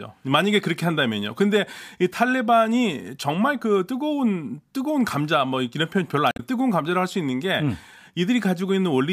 만약에 그렇게 한다면요. 근데 이 탈레반이 정말 그 뜨거운 뜨거운 감자 뭐 이런 표현 별로 뜨거운 감자를 할 수 있는 게 음. 이들이 가지고 있는